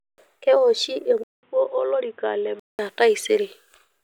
Keoshi enkukuo olorika le meya taisere.